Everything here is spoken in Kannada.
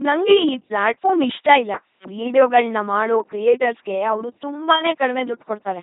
ನಂಗೆ ಈ ಪ್ಲಾಟ್‌ಫಾರ್ಮ್‌ ಇಷ್ಟ ಇಲ್ಲ. ವೀಡಿಯೊಗಳ್ನ ಮಾಡೋ ಕ್ರಿಯೇಟರ್ಸ್‌ಗೆ ಅವ್ರು ತುಂಬಾನೇ ಕಡ್ಮೆ ದುಡ್ಡ್‌ ಕೊಡ್ತಾರೆ.